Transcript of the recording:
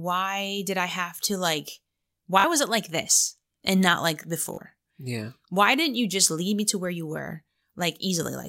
why did I have to like why was it like this and not like before? Yeah. Why didn't you just lead me to where you were like easily like